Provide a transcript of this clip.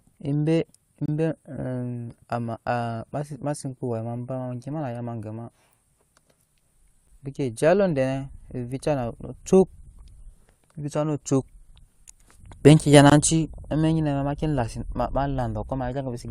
ebe ema se kpaa owayo ma ba ma gema na ayaa ma gema bike no ocuk kpaa enke gya na cii amɛk nyinɛ ma ema lasit ddɔɔ dege igya kebi segya